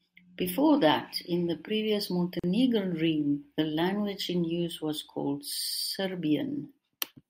Before that, in the previous Montenegrin realm, the language in use was called Serbian.